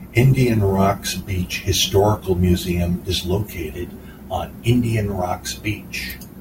Indian Rocks Beach Historical Museum is located on Indian Rocks Beach.